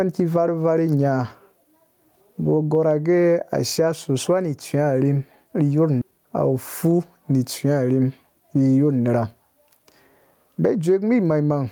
mɛn ki varhu varhe mi nya mbɔ agɔr agɛ ashiya usoso nga ni tsuwe arhim ni iyorh unerha mbee dzowu kũ mbi imangmang